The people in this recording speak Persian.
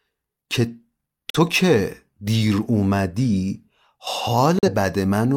که تو که دیر اومدی حال بد منو